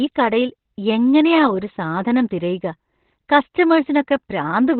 കടയിൽ എങ്ങനെയാ ഒരു സാധനം തിരയുക? കസ്റ്റമേഴ്‌സിനൊക്കെ പ്രാന്ത്